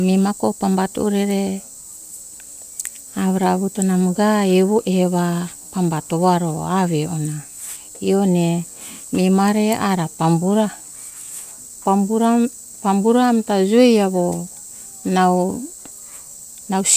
mi ma ko pambato ore re avo to namo ga evo ehe va pambaro ra ro avo e ona hione mima re ara pambu ra. pambu ra ami ta joi avo nau